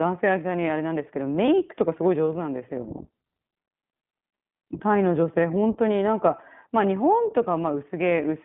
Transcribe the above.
男性相手にあれなんですけど、メイクとかすごい上手なんですよ。タイの女性、本当になんか、まあ日本とかまあ薄毛、薄